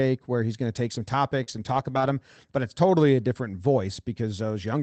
Jake, where he's going to take some topics and talk about them. But it's totally a different voice because Zo's younger